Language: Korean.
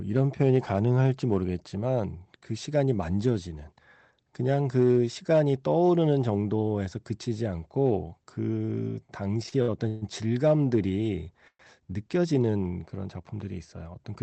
이런 표현이 가능할지 모르겠지만 그 시간이 만져지는 그냥 그 시간이 떠오르는 정도에서 그치지 않고 그 당시 어떤 질감들이 느껴지는 그런 작품들이 있어요. 어떤